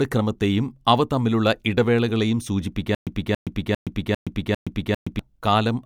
ക്രമത്തെയും അവ തമ്മിലുള്ള ഇടവേളകളെയും സൂചിപ്പിക്കാൻ കാലം